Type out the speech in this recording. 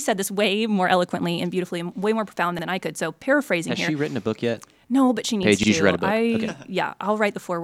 said this way more eloquently and beautifully and way more profound than I could. So paraphrasing Has here. she written a book yet? No, but she needs Paige, to. you should read a book. I, okay. Yeah, I'll write the foreword.